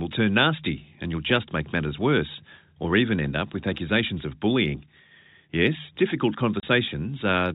will turn nasty and you'll just make matters worse, or even end up with accusations of bullying. Yes, difficult conversations are